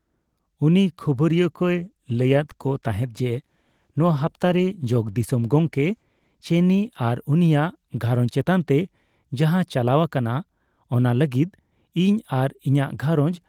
ᱩᱱᱤ ᱠᱷᱚᱵᱚᱨᱤᱭᱟᱹ ᱠᱚᱭ ᱞᱟᱹᱭᱟᱫ ᱠᱚ ᱛᱟᱦᱮᱸᱫ ᱡᱮ, ᱱᱚᱣᱟ ᱦᱟᱯᱛᱟᱨᱮ ᱡᱚᱜᱚᱼᱫᱤᱥᱚᱢ ᱜᱚᱢᱠᱮ ᱪᱮᱱᱤ ᱟᱨ ᱩᱱᱤᱭᱟᱜ ᱜᱷᱟᱨᱚᱸᱡᱽ ᱪᱮᱛᱟᱱᱛᱮ ᱡᱟᱦᱟᱸ ᱪᱟᱞᱟᱣ ᱟᱠᱟᱱᱟ, ᱚᱱᱟ ᱞᱟᱜᱤᱫ ᱤᱧ ᱟᱨ ᱤᱧᱟᱜ ᱜᱷᱟᱨᱚᱸᱡᱽ